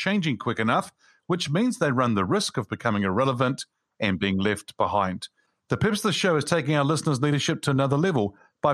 changing quick enough, which means they run the risk of becoming irrelevant and being left behind. The purpose of the show is taking our listeners' leadership to another level by